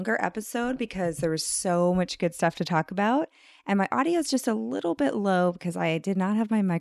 episode because there was so much good stuff to talk about. And my audio is just a little bit low because I did not have my